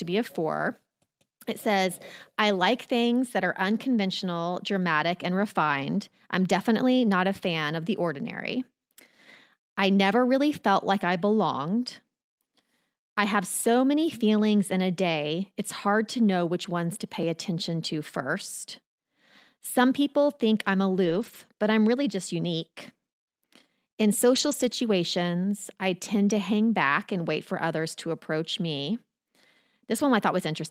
to be a four it says, I like things that are unconventional, dramatic, and refined. I'm definitely not a fan of the ordinary. I never really felt like I belonged. I have so many feelings in a day, it's hard to know which ones to pay attention to first. Some people think I'm aloof, but I'm really just unique. In social situations, I tend to hang back and wait for others to approach me. This one I thought was interesting.